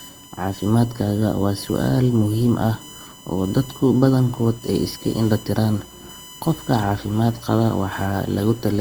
caafimaadkaaga waa su’aal muhiim ah oo dadka badankood ay iska indho-tiraan. Qofka caafimaad qaba waxaa lagu